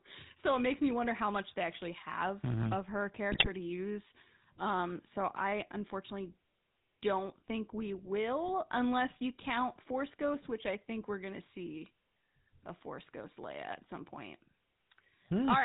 so it makes me wonder how much they actually have mm-hmm. of her character to use. Um, so I unfortunately don't think we will unless you count Force Ghost, which I think we're going to see a Force Ghost Leia at some point. Hmm. All